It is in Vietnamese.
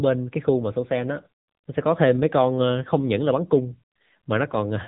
bên cái khu mà Soul Sand á nó sẽ có thêm mấy con ờ, không những là bắn cung mà nó còn ờ,